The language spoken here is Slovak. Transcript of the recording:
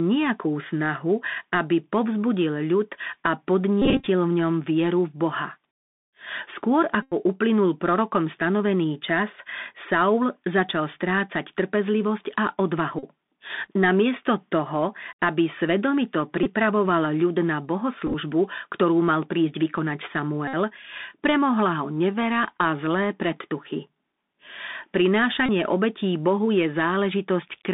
nejakú snahu, aby povzbudil ľud a podnietil v ňom vieru v Boha. Skôr ako uplynul prorokom stanovený čas, Saul začal strácať trpezlivosť a odvahu. Namiesto toho, aby svedomito pripravoval ľud na bohoslužbu, ktorú mal prísť vykonať Samuel, premohla ho nevera a zlé predtuchy. Prinášanie obetí Bohu je záležitosť